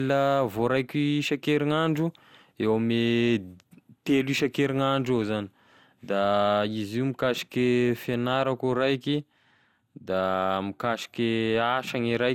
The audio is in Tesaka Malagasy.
voaraiko isankerignandro eo ame telo isankerignandro eo zany, izy io mikasike fiagnarako e raiky, mikasike asa gne raiky